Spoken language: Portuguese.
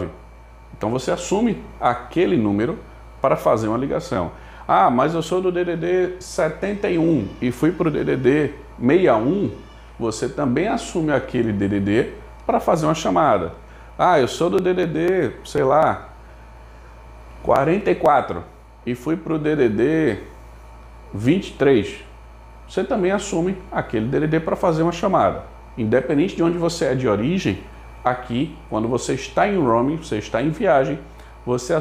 Então, você assume aquele número para fazer uma ligação. Ah, mas eu sou do DDD 71 e fui para o DDD 61. Você também assume aquele DDD para fazer uma chamada. Ah, eu sou do DDD, sei lá, 44 e fui para o DDD 23. Você também assume aquele DDD para fazer uma chamada. Independente de onde você é de origem, aqui, quando você está em roaming, você está em viagem, você